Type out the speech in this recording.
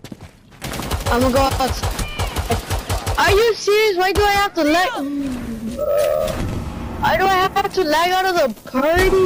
I'm gonna go outside. Are you serious? Why do I have to lag? Why do I have to lag out of the party?